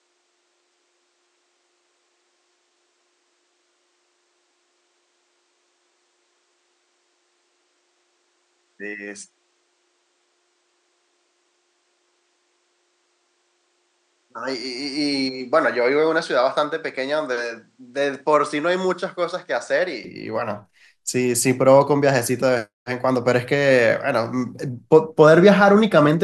¿no? Y, y- y, bueno, yo vivo en una ciudad bastante pequeña donde de por sí no hay muchas cosas que hacer y, y, bueno, sí, sí provoco un viajecito de vez en cuando, pero es que, bueno, mm, eh, po- poder viajar únicamente